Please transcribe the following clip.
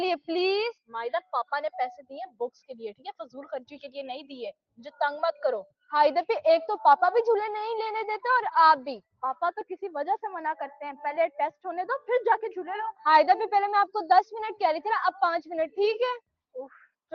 लिए प्लीज मायदा पापा ने पैसे दिए बुक्स के लिए ठीक है फजूल खर्ची के लिए नहीं दिए मुझे तंग मत करो हाँ पे एक तो पापा भी झूले नहीं लेने देते और आप भी पापा तो किसी वजह से मना करते हैं पहले टेस्ट होने दो फिर जाके झूले लो हाँ पे पहले मैं आपको दस मिनट कह रही थी ना अब पाँच मिनट ठीक है उफ,